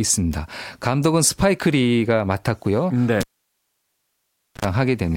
있습니다. 감독은 스파이크리가 맡았고요. 네. 등장하게 됩니다.